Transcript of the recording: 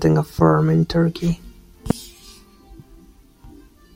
a firm in Turkey.